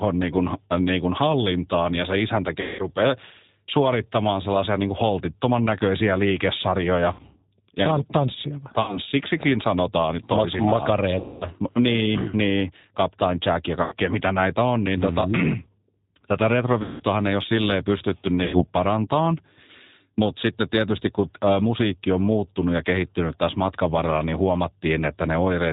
niin kuin, äh, niin kuin hallintaan ja se isäntäkeho rupeaa suorittamaan sellaisia niin kuin holtittoman näköisiä liikesarjoja. Ja Tan, niin tanssia vai? Tanssiksikin sanotaan niin toisinaan. Ma- makareena Niin, niin, Captain Jack ja kaikkea mitä näitä on, niin tota- mm-hmm. tota, tätä retrovirustahan ei ole silleen pystytty niin mutta sitten tietysti kun ä, äh, musiikki on muuttunut ja kehittynyt taas matkan varrella, niin huomattiin, että ne oireetkin